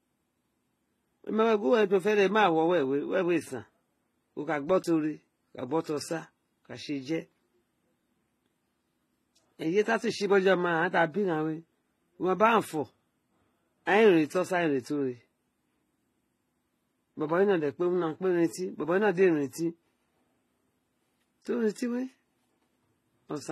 we bag wo uwe we uwe wensen wo ka abo tr ore wo wo ka ka gbe tr to kaltsi bas be ama tse fs eye boja we chanowe br aghan spo wo ka the is wo ms aghan upo anghaine, are restin agha ofe hope ore bobo ni nó de pe pet et ò retin we olsan